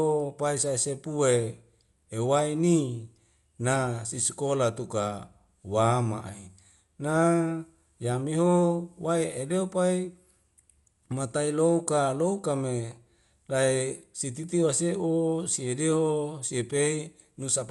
dew pai sa'sepue ewaini na siskola tu ka wa'ama e na yameho wai eduo pai matai iloka loka me lai sititiwa se'o se'edeho siepei nusa